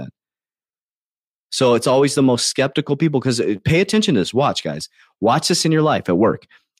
So it's always the most skeptical people because uh, pay attention to this. Watch, guys. Watch this in your life at work.